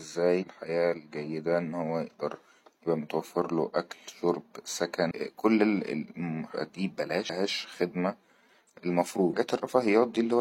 ازاي الحياة الجيدة أنه يمكن أنه يتوفر له أكل شرب سكن كل ال ال تكون ببلاش مييدفعلهاش لها خدمة المفروض الحاجات الرفاهيات هي هده التي